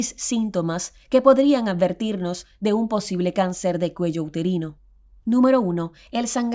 síntomas que podrían advertirnos de un posible cáncer de cuello uterino. Número 1. El sangrado